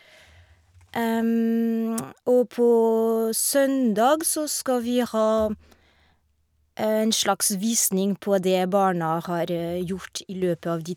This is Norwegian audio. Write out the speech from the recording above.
Og på søndag så skal vi ha en slags visning på det barna har gjort i løpet av de